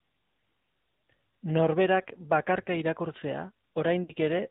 Norberak bakarka irakurtzea oraindik ere